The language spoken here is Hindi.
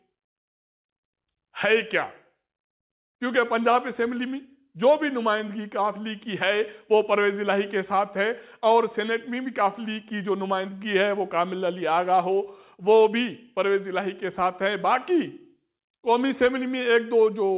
है क्या क्योंकि पंजाब असम्बली में जो भी नुमाइंदगी काफली की है वो परवेज इलाही के साथ है और सेनेट में भी काफली की जो नुमाइंदगी है वो कामिल अली आगा हो वो भी परवेज इलाही के साथ है बाकी कौमी असम्बली में एक दो जो